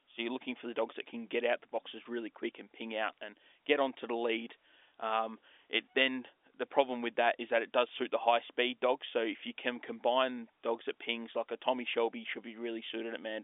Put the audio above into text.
so you're looking for the dogs that can get out the boxes really quick and ping out and get onto the lead. Um, it then the problem with that is that it does suit the high speed dogs. So if you can combine dogs that pings like a Tommy Shelby should be really suited at Mandra,